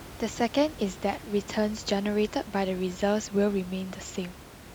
the second is that returns generated by the reserves will remain the same